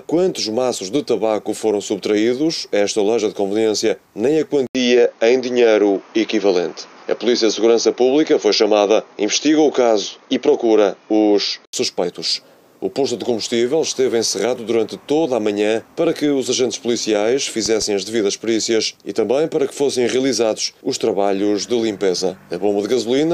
quantos maços de tabaco foram subtraídos a esta loja de conveniência, nem a quantia em dinheiro equivalente. A Polícia de Segurança Pública foi chamada, investiga o caso e procura os suspeitos. O posto de combustível esteve encerrado durante toda a manhã para que os agentes policiais fizessem as devidas perícias e também para que fossem realizados os trabalhos de limpeza. A bomba de gasolina